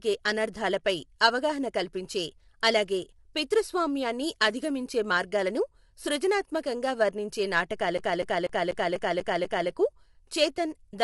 అనర్థాలపై అవగాహన కల్పించే, అలాగే పితృస్వామ్యాన్ని అధిగమించే మార్గాలను సృజనాత్మకంగా వర్ణించే నాటకాలకు చేతన్